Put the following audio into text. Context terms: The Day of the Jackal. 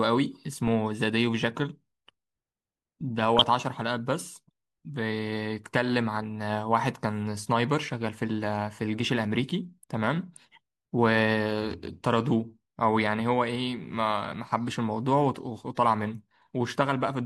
قوي اسمه ذا داي اوف جاكل دوت عشر حلقات بس بيتكلم عن واحد كان سنايبر شغال في ال- في الجيش الامريكي تمام وطردوه او يعني هو ايه ما ما حبش الموضوع وط- وطلع منه واشتغل بقى في